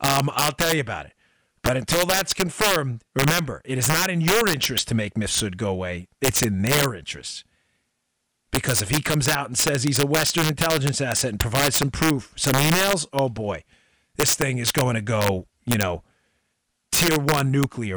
um, I'll tell you about it. But until that's confirmed, remember, it is not in your interest to make Mifsud go away. It's in their interest. Because if he comes out and says he's a Western intelligence asset and provides some proof, some emails, oh boy, this thing is going to go, you know, tier one nuclear